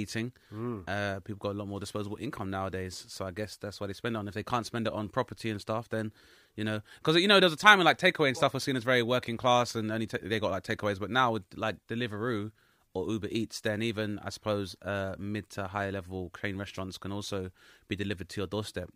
eating. Mm. Uh, people got a lot more disposable income nowadays, so I guess that's why they spend it on. If they can't spend it on property and stuff, then you know, because you know there was a time when like takeaway and stuff was seen as very working class and only they got like takeaways, but now with like Deliveroo or Uber Eats, then even I suppose uh, mid to higher level chain restaurants can also be delivered to your doorstep,